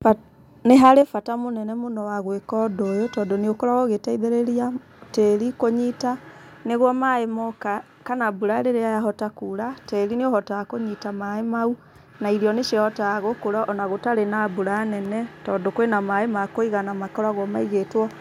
Nĩ harĩ bata mũnene mũno wa gwĩka ũndũ ũyũ tondũ nĩ ũkoragwo ũgĩteithĩrĩria tĩri kũnyita, nĩguo maĩ moka, kana mbura rĩrĩa yahota kuura, tĩri nĩ ũhotaga kũnyita maĩ mau, na irio nĩ cihotaga gũkũra ona gũtarĩ na mbura nene, tondũ kwĩna maĩ ma kũigana makoragwo maigĩtwo